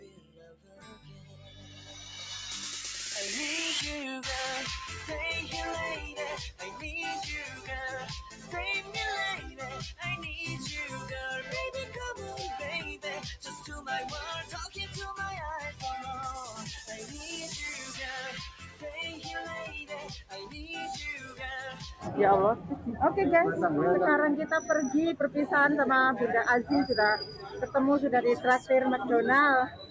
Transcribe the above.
Ya Allah. Oke okay, guys, sekarang kita pergi perpisahan sama Bunda Azim sudah ketemu sudah di traktir McDonald.